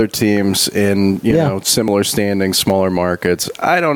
teams in you yeah. know similar standing, smaller markets. I don't